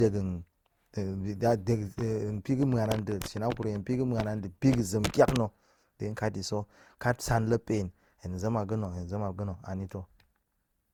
ɗe ga̱n pi ga̱ muan ɗe shin hakuri hen pi ga̱ muan an ɗe bi ga̱ zem kiak na̱ ɗe kat yi sa̱ kat san la pen, hen zem a ga̱ na̱, hen zem a ga̱ na̱ anita̱